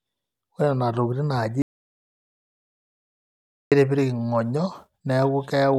ore nena tokitin naaji neitipirrik ingonyo neeku keyau